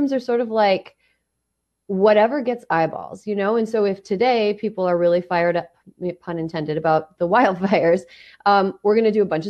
are sort of like whatever gets eyeballs, you know? And so if today people are really fired up pun intended, about the wildfires. Um, we're going to do a bunch of